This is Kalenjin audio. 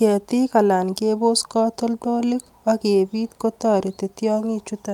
ketik alan kebos katoltolik ok kebiit kotore tiongichuton